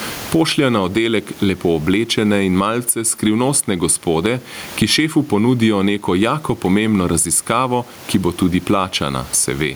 pošljejo na oddelek lepo oblečene in malce skrivnostne gospode, ki šefu ponudijo neko jako pomembno raziskavo, ki bo tudi plačana, se ve.